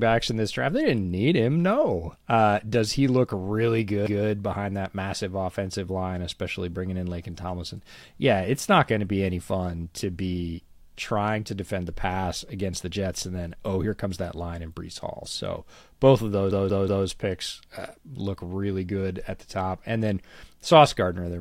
backs in this draft. They didn't need him. No. Uh, does he look really good behind that massive offensive line, especially bringing in Laken Tomlinson? Yeah, it's not going to be any fun to be trying to defend the pass against the Jets, and then oh, here comes that line in Breece Hall. So both of those picks uh, look really good at the top, and then Sauce Gardner, their